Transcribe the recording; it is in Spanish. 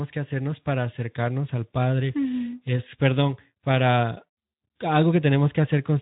que hacernos para acercarnos al Padre. Es, perdón, para algo que tenemos que hacer